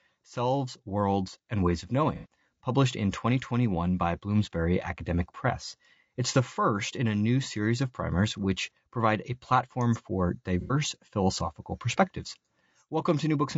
Selves, Worlds, and Ways of Knowing, published in 2021 by Bloomsbury Academic Press. It's the first in a new series of primers which provide a platform for diverse philosophical perspectives. Welcome to New Books